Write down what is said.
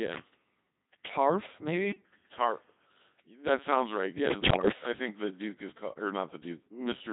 Yeah. Tarf, maybe? Tarf. That sounds right. Yeah, Tarf. I think the Duke is called, or not the Duke, Mr.